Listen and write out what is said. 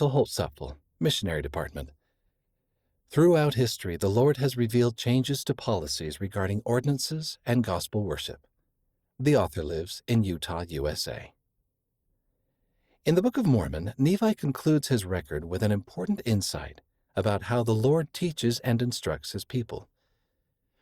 Holzapfel, Missionary Department. Throughout history, the Lord has revealed changes to policies regarding ordinances and gospel worship. The author lives in Utah, USA. In the Book of Mormon, Nephi concludes his record with an important insight about how the Lord teaches and instructs his people.